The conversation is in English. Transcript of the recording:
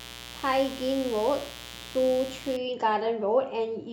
Tai Gin Road Soo Chow Garden Road and